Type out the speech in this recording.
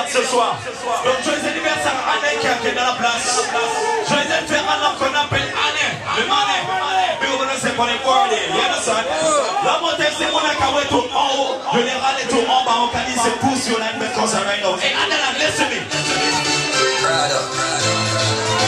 ce soir. Donc, joyeux anniversaire à Anne qui est dans la place. Joyeux anniversaire à qu'on appelle Anne. Le Mané. Mais vous connaissez pas les words, you ça. Wapoteze mwaka wetu au oh, general wetu omba ukanise oh, kuhusu